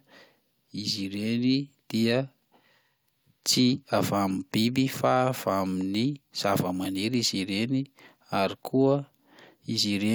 izy ireny dia tsy avy amin'ny biby fa avy amin'ny zava-maniry izy ireny ary koa izy